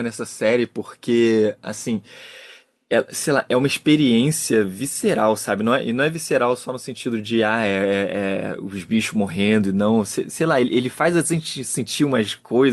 nessa série porque, assim, é, sei lá, é uma experiência visceral, sabe? Não é, e não é visceral só no sentido de, ah, é, é- é os bichos morrendo e não. se- Sei, lá, ele, ele faz a gente sentir umas coisas,